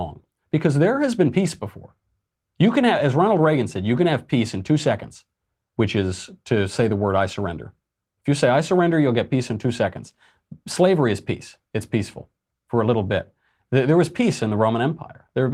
wrong because there has been peace before. You can have, as Ronald Reagan said, you can have peace in two seconds, which is to say the word I surrender. If you say I surrender, you'll get peace in two seconds. Slavery is peace, it's peaceful for a little bit. There was peace in the Roman Empire. There have